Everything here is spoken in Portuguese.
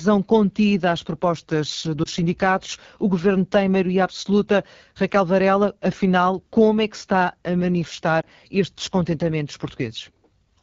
adesão contida às propostas dos sindicatos. O governo tem maioria absoluta. Raquel Varela, afinal, como como é que se está a manifestar este descontentamento dos portugueses?